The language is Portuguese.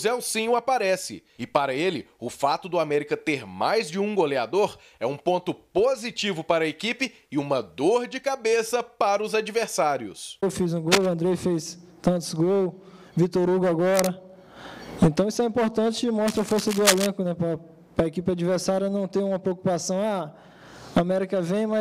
é o aparece. E para ele, o fato do América ter mais de um goleador é um ponto positivo para a equipe e uma dor de cabeça para os adversários. Eu fiz um gol, o André fez tantos gols, Vitor Hugo agora. Então isso é importante e mostra a força do elenco, né, para para a equipe adversária não ter uma preocupação, ah, a América vem,